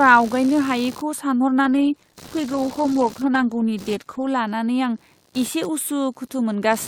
आवगायनो हायैखौ सानहरनानै फैगौ ह'मवर्क होनांगौनि डेटखौ लानानै आं इसे उसु खुथु मोनगासिनो